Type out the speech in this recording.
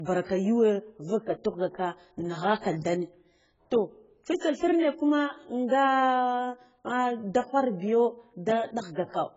barka yuwa vukka tugh gaka ni ghaka dan ne toh fitar thirne kuma nga da ghwar biyo ɗa ɗagh gaka